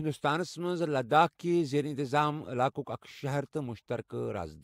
ہندوستانَس منٛز لداخ كہِ زیر انتظام علاقُك اکھ شہر تہٕ مشترکہ رازدٲنۍ